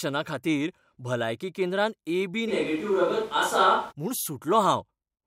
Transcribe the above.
खातीर भलायकी केंद्रांत ए.बी. नॅगेटिव्ह रगत आसा म्हूण सुटलो हांव.